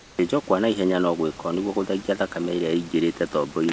Gũthĩnjwo kwa na ihenya no gwĩkwo nĩguo gũthengia thakame ĩrĩa ĩingĩrĩte tobo-inĩ.